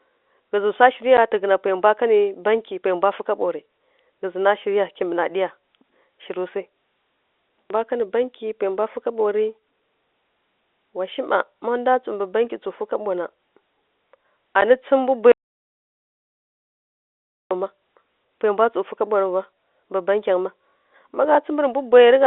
ghǝzǝ swa shirǝ ya tǝghǝna pwai mbwa kanǝ bankyi pwai mbwa fǝ kaɓo rǝ, ghǝzǝ na shirǝ ya kimbǝ na ɗǝya, shirǝw swi. Pwai mbwa kanǝ bankyi pwai mbwa fǝ kaɓo rǝ, wa shi ma, ma ndwa tsǝw mbǝ bankyi tsǝw fǝ kaɓo na, anǝ tsǝmǝ mbu bwayi tsǝw mma. Pwai mbwa tsǝw fǝ kaɓo ra mma, mbǝ bankyangǝ mma. Má gha tsǝmǝrǝ mbu bwayi